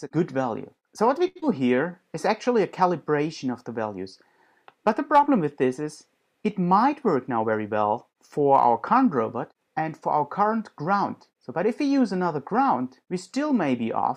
a good value. So what we do here is actually a calibration of the values. But the problem with this is it might work now very well for our current robot and for our current ground. So, but if we use another ground, we still may be off